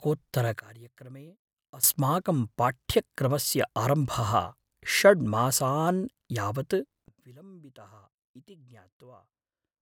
स्नातकोत्तरकार्यक्रमे अस्माकं पाठ्यक्रमस्य आरम्भः षड् मासान् यावत् विलम्बितः इति ज्ञात्वा